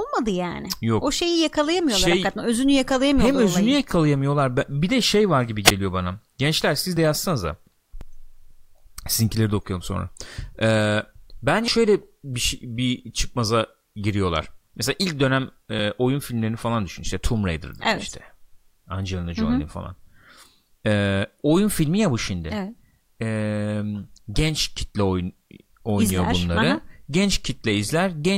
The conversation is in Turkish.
olmadı yani. Yok. O şeyi yakalayamıyorlar şey, hakikaten. Özünü yakalayamıyorlar. Hem olayı. özünü yakalayamıyorlar. Bir de şey var gibi geliyor bana. Gençler siz de yazsanıza. Sizinkileri de okuyalım sonra. Ee, bence şöyle bir, şey, bir çıkmaza giriyorlar. Mesela ilk dönem e, oyun filmlerini falan düşün. İşte Tomb Raider'dı evet. işte. Angelina Jolie falan. Ee, oyun filmi ya bu şimdi. Evet. Ee, genç kitle oyun oynuyor İzler. bunları. Aha Genç kitle izler. Genç